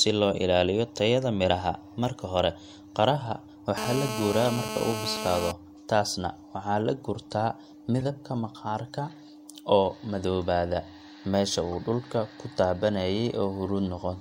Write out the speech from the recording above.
si loo ilaaliyo tayada miraha. Marka hore, qaraha waxaa la guraa marka uu bislaado, taasna waxaa lagu gartaa midabka maqaarka oo madoobaada, meesha uu dhulka ku taabanayay oo huruud noqota,